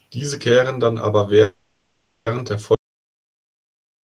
Diese kehren dann aber während der zurück